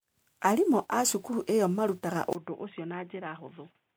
Arimũ a cukuru ĩyo maarutaga ũndũ ũcio na njĩra hũthũ.